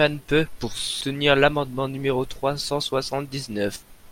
Peu, pour soutenir l’amendement numéro trois cent soixante-dix-neuf.